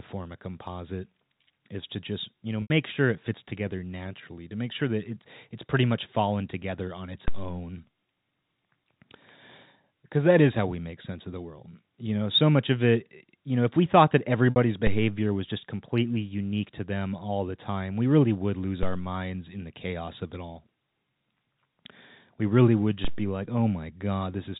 form a composite is to just you know make sure it fits together naturally to make sure that it's it's pretty much fallen together on its own because that is how we make sense of the world. You know, so much of it, you know, if we thought that everybody's behavior was just completely unique to them all the time, we really would lose our minds in the chaos of it all. We really would just be like, oh my God, this is